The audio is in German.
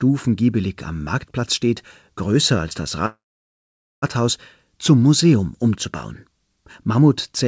stufengiebelig am Marktplatz steht, größer als das Rathaus, zum Museum umzubauen. Mammutzähne,